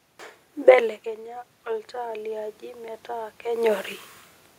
ibelekenya oltaa liaji metaa kenyori